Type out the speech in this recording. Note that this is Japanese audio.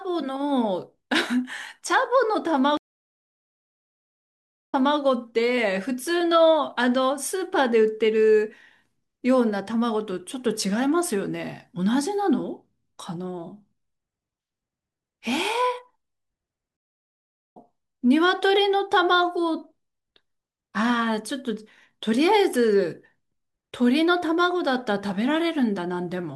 ボの、チャボの卵って普通の、あのスーパーで売ってるような卵とちょっと違いますよね。同じなのかなえー、も、鶏の卵、ああ、ちょっと、とりあえず、鳥の卵だったら食べられるんだ、なんで